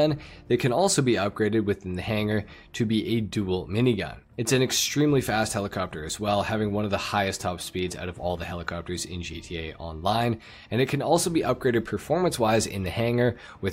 that can also be upgraded within the hangar to be a dual minigun. It's an extremely fast helicopter as well, having one of the highest top speeds out of all the helicopters in GTA Online, and it can also be upgraded performance-wise in the hangar with